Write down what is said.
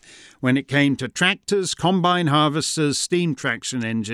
when it came to tractors, combine harvesters, steam traction engines,